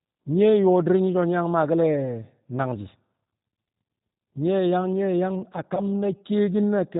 nye̱ yo̱o̱ dir nyi̱ so̱ nyi̱ yang maake̱l le̱ nangji̱, nye̱ yang nye̱ yang a kam ne̱ kiyekin le̱